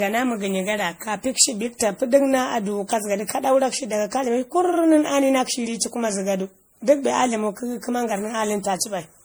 naa məgənyi gara ka pikshi bikto pəɗək naa adumau ka ɗaurak shi daga ka dlamik shi kwa nən aa ni nakshi ii gi ci kuma zəga duə dək be aa dlamau kə kə mangarin nən aa limta ci bai